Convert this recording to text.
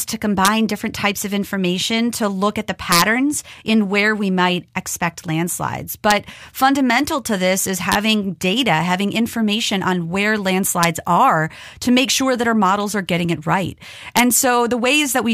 to combine different types of information to look at the patterns in where we might expect landslides. But fundamental to this is having data, having information on where landslides are to make sure that our models are getting it right. And so the ways that we